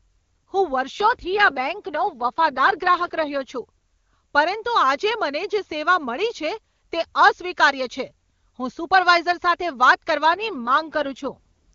હું વર્ષોથી આ બેંકનો વફાદાર ગ્રાહક રહ્યો છું, પરંતુ આજે મને જે સેવા મળી છે તે અસ્વીકાર્ય છે. હું સુપરવાઇઝર સાથે વાત કરવાની માંગ કરું છું!